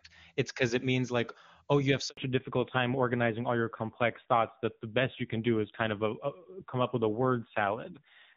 It's because it means like, oh, you have such a difficult time organizing all your complex thoughts that the best you can do is kind of a, a, come up with a word salad.